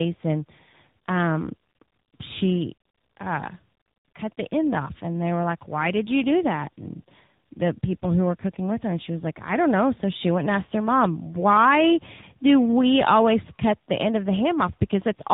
and um, she uh, cut the end off and they were like why did you do that and the people who were cooking with her and she was like i don't know so she went and asked her mom why do we always cut the end of the ham off because that's